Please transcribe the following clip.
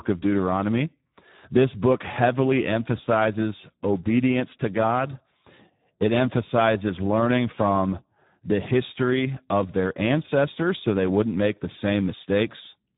of Deuteronomy. This book heavily emphasizes obedience to God it emphasizes learning from the history of their ancestors so they wouldn't make the same mistakes.